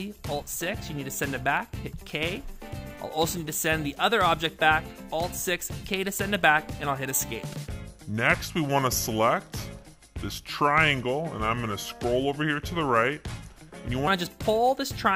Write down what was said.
Alt 6, you need to send it back, hit K. I'll also need to send the other object back, Alt 6, K to send it back, and I'll hit Escape. Next, we wanna select this triangle, and I'm gonna scroll over here to the right, and you wanna just pull this